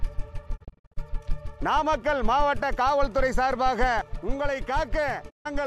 நாமக்கல் மாவட்ட காவல்துறை சார்பாக உங்களை காக்க நாங்கள்